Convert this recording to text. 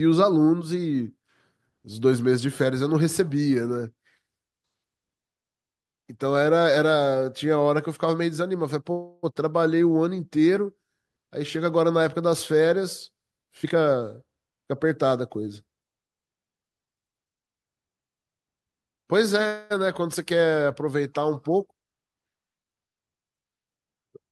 os alunos e os dois meses de férias eu não recebia, né? Então era, era, tinha hora que eu ficava meio desanimado. Falei, pô, trabalhei o ano inteiro, aí chega agora na época das férias, fica, fica apertada a coisa. Pois é, né? Quando você quer aproveitar um pouco,